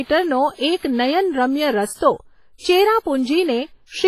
કિલોમીટરનો એક નયનરમ્ય રસ્તો ચેરાપુંજીને